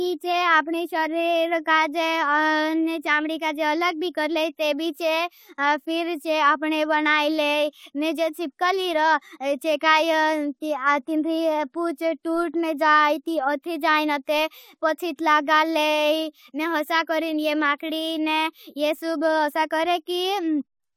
चे आपने शॉरेर काजे चामडी काजे अलग भी कर ले। तेबी चे फिर चे आपने वनाय ले ने। जे छिपकलीर चेकाइ ती अतिमद पूछे तूटने जाय ती अथी। जायन यं ते पच हिटला गाले